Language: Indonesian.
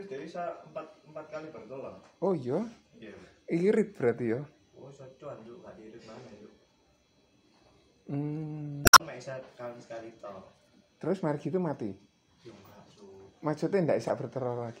jadi saya empat empat kali bertolak oh iya iya irit berarti ya oh cocok anjuk gak irit mana yuk hmm. mak saya kawin sekali tau terus mari gitu mati ya enggak su maksudnya enggak bisa bertolak